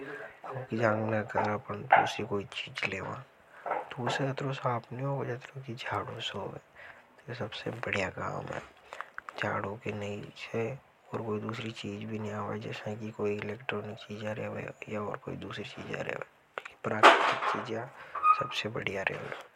इलेक्ट्रोनिक चीजा रहा है या और कोई दूसरी चीजा रहा है प्राक्टिक चीजा सबसे बढ़िया रहा है।